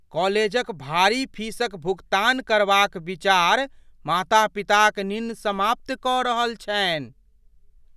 कॉलेजक भारी फीसक भुगतान करबाक विचार माता पिताक निन्न समाप्त कऽ रहल छनि ।